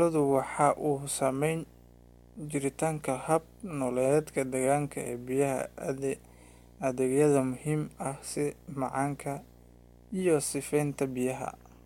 waxa uu saameeyaa jiritaanka hab-nololeedyada deegaanka ee bixiya adeegyada muhiimka ah, sida manka iyo sifaynta biyaha.